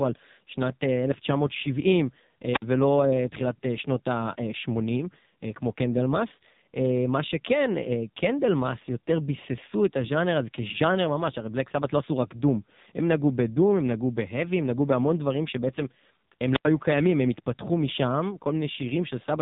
על שנת 1970 ולא תחילת שנות ה-80, כמו קנדלמאס. מה שכן, קנדלמאס יותר ביססו את הז'אנר הזה כז'אנר ממש, הרי בלק סבת לא עשו רק דום, הם נגעו בדום, הם נגעו בהאבי, הם נגעו בהמון דברים שבעצם... הם היו קיימים, הם התפתחו משם, כל מיני שירים של סבת